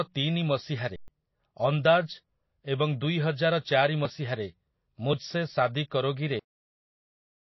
ତିନି ମସିହାରେ 'ଅନ୍ଦାଜ୍' ଏବଂ ଦୁଇହଜାର ଚାରି ମସିହାରେ 'ମୁଝ୍‌ସେ ଶାଦି କରୋଗି'ରେ ନାୟିକା